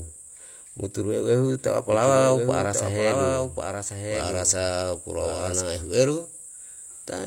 Umturu ehueru tau apalawa upu'arasahelu wa'arasa upulou ana ehueru,